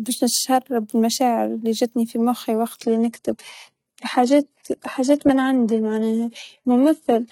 ما بعرف مثل وما عندي هاي الموهبة أصلا،